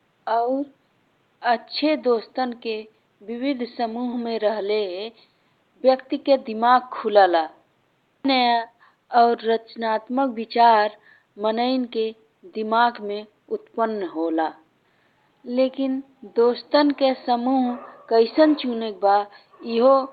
और अच्छे दोस्तन के विविध समूह में रहल व्यक्ति के दिमाग खुलेला। नया और रचनात्मक विचार मानेन के दिमाग में उत्पन्न होला। लेकिन दोस्तन के समूह कैसन चुनल बा एहो